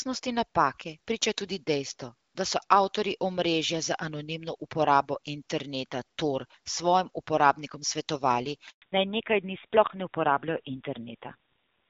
resnosti napake priča tudi dejstvo, da so avtorji omrežja za anonimno uporabo interneta Tor svojim uporabnikom svetovali, naj nekaj dni sploh ne uporabljajo interneta.